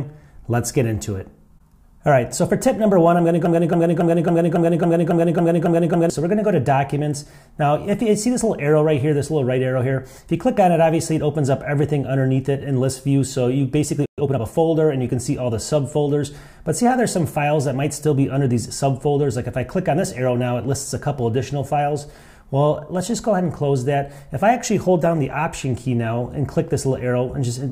Let's get into it. All right, so for tip number one, I'm gonna go So we're gonna go to Documents. Now, if you see this little arrow right here, this little right arrow here, if you click on it, obviously it opens up everything underneath it in list view. So you basically open up a folder and you can see all the subfolders. But see how there's some files that might still be under these subfolders? Like if I click on this arrow now, it lists a couple additional files. Well, let's just go ahead and close that. If I actually hold down the option key now and click this little arrow and just, you